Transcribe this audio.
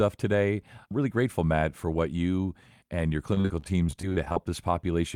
stuff today. Really grateful, Matt, for what you and your clinical teams do to help this population